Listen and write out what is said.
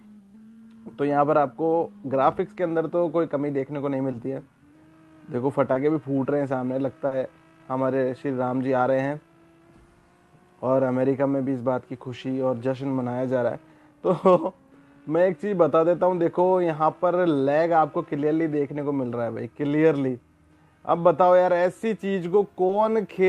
तो यहाँ पर आपको ग्राफिक्स के अंदर तो कोई कमी देखने को नहीं मिलती है देखो फटाके भी फूट रहे हैं सामने लगता है हमारे श्री राम जी आ रहे हैं और अमेरिका में भी इस बात की खुशी और जश्न मनाया जा रहा है तो मैं एक चीज़ बता देता हूँ देखो यहाँ पर लैग आपको क्लियरली देखने को मिल रहा है भाई क्लियरली अब बताओ यार ऐसी चीज़ को कौन खेल